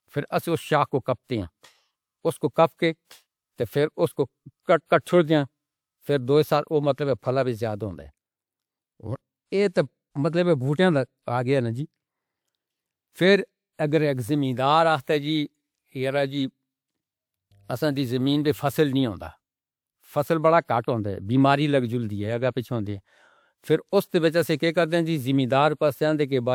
پھر اس اس شاخ کو کپ دےں یا اس کو کپ کے پھر اس کو کٹ کٹ چھوڑ دِیا۔ پھر دو ہی سال او مطلب او پھل وی زیادہ ہوندا ہے۔ تے اے تاں مطلب او بوٹیاں آ گیا نا جی؟ پھر اگر اک زمیندار آتا جی، یارو جی، اساں جی زمین پے فصل نہیں ہوندا، فصل وڈا گھاٹ ہوندا۔ بیماری لگ جُلدی آگے پیچھے جُلدی۔ پھر اُسے توں بچا سے کے کر دےں جی۔ زمیندار پے سندیکی